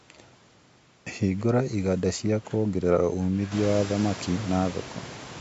Hingũra iganda cia kuongerera uumithio wa thamaki na thoko